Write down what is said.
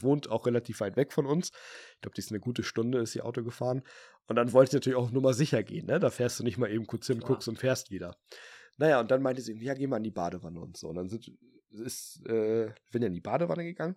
wohnt auch relativ weit weg von uns. Ich glaube, die ist eine gute Stunde, ist ihr Auto gefahren. Und dann wollte sie natürlich auch nur mal sicher gehen, ne? Da fährst du nicht mal eben kurz hin, guckst und fährst wieder. Naja, und dann meinte sie, ja, geh mal in die Badewanne und so. Und dann sind, ist, äh, bin ja in die Badewanne gegangen.